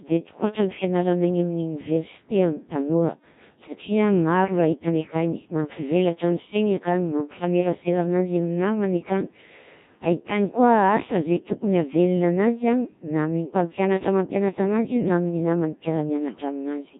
tokoatrany fianaragna egny amin'ny université amy tanora, satria maro raha hitany akagny, mampivelatra ny saigny akagny, mampifanerasera ananzy amin'ny namany akagny, ahitany koà asa zay tokony ahavelona ananzy an na amin'ny mpampianatra mampianatra azy io an na amin'ny namany mpiara-mianatra aminanjy.